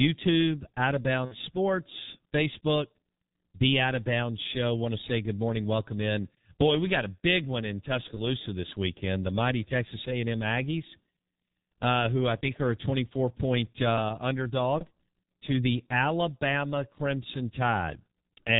YouTube, Out of Bounds Sports, Facebook, The Out of Bounds Show. Want to say good morning, welcome in. Boy, we got a big one in Tuscaloosa this weekend. The mighty Texas A&M Aggies, uh, who I think are a 24 point uh, underdog to the Alabama Crimson Tide.